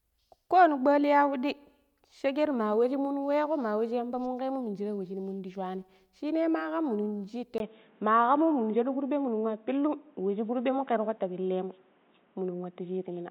kowani kpali yo yafudi sheket mawe shiminu weko, ma we shi yamba munke mu munjire we shiminda shuani cinai ma kam minucite ma kamum minu shaadu kurbe minu wa pillun we shi kurbenmo tappile mu minunwatuci timina.